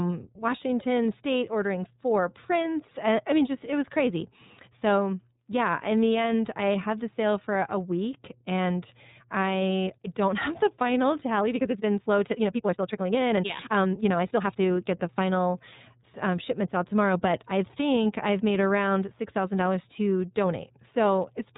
from Washington State ordering four prints. And, I mean, just it was crazy. So yeah, in the end, I had the sale for a week and I don't have the final tally because it's been slow to, you know, people are still trickling in. And, yeah. um, you know, I still have to get the final um, shipments out tomorrow, but I think I've made around $6,000 to donate. So it's